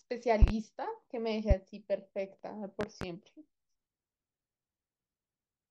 especialista que me deje así perfecta por siempre.